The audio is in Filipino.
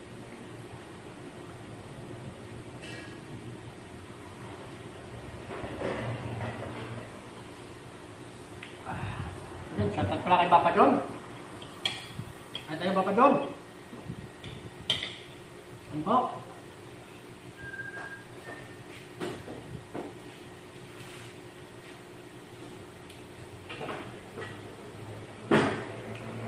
Wala kay Papa John. Ay tayo, Papa John.